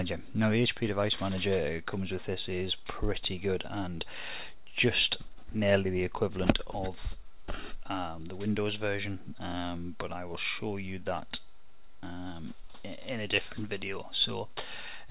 manager. Now the HP device manager comes with this is pretty good and just nearly the equivalent of um, the Windows version um, but I will show you that in a different video so